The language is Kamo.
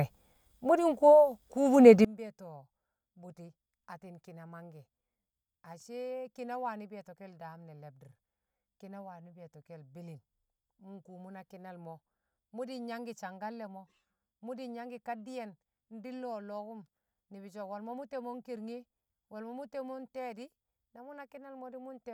mṵ di̱n ko kṵbine di̱ mbe̱e̱to̱ bṵti̱, atti̱n ki̱na mangke̱ ashe kina wani̱ be̱e̱to̱ke̱l daam ne̱ le̱bdi̱r ki̱na wani̱ be̱e̱to̱ke̱l bi̱li̱ng mṵ nko mṵ na ki̱nal mo̱ mṵ di̱ nyangki sangkal le̱ mo mṵ di̱ nyangki̱ ka di̱ye̱n ndi̱-lo̱o̱ a lo̱o̱kṵm ni̱bi̱ so̱ wo̱lmo̱ mu te̱mo̱n kernke wol mo mu temon te̱e̱ di̱ namu na kinal mo̱ di̱ mo̱ nte̱m